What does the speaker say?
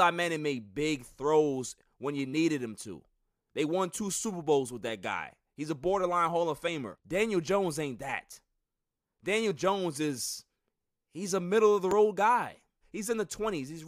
Manning made big throws when you needed him to. They won two Super Bowls with that guy. He's a borderline Hall of Famer. Daniel Jones ain't that. Daniel Jones is he's a middle of the road guy. He's in the 20s. He's